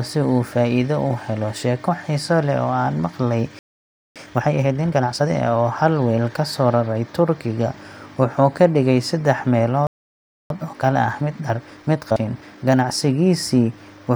si uu faa’iido u helo. Sheeko xiiso leh oo aan maqlay waxay ahayd nin ganacsade ah oo hal weel kasoo raray Turkiga, wuxuu ka dhigay saddex meelood oo kala ah: mid dhar, mid qalab, mid raashin. Ganacsigiisii